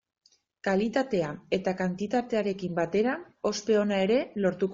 Kalitatea eta kantitatearekin batera ospe ona ere lortuko